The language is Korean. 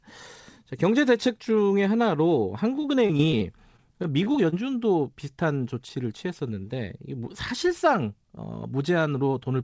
자, 경제 대책 중에 하나로 한국은행이 미국 연준도 비슷한 조치를 취했었는데 뭐 사실상 어, 무제한으로 돈을